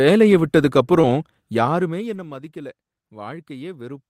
வேலைய விட்டதுக்கு அப்பறம் யாருமே என்ன மதிக்கல, வாழ்க்கையே வெறுப்பா